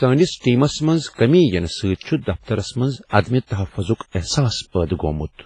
سٲنس ٹیمس منٛز کمی یِنہٕ سۭتۍ چھ دفترس منٛز عدم تحفظک احساس پٲدٕ گوٚومت۔